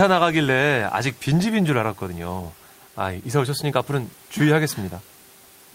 나가길래 아직 빈집인 줄 알았거든요. 아, 이사 오셨으니까 앞으로는 주의하겠습니다.